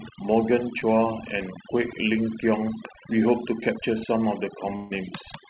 Morgan Chua and Quek Ling Kiong we hope to capture some of the common names